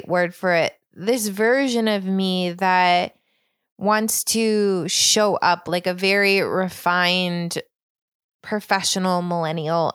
word for it, this version of me that wants to show up like a very refined professional millennial.